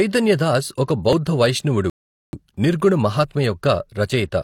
చైతన్య దాస్ ఒక బౌద్ధ వైష్ణవుడు, నిర్గుణ మహాత్మ్య యొక్క రచయిత.